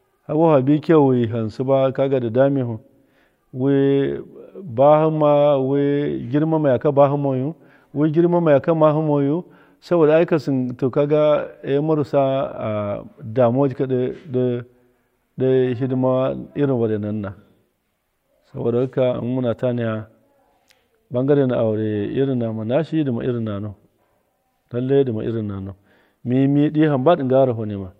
Faabufu faabi kiya wiham suba kaga ndi damthu wi baa huma wt girmakt barit mobu gairmamakt math moyu sabada al kalsi to kago amarusa a damuwa do do do htdimma vardnarina saboda haka mun munata naya do bon kard na aurd lrtn nama shiyi ndi ma lrin nanau lailai nduma lrin nima